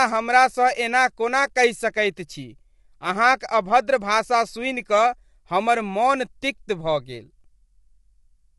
हमरासँ एना कोना कहि सकैत छी, अहाँक अभद्र भाषा सुनि कऽ हमर मन तिक्त भऽ गेल।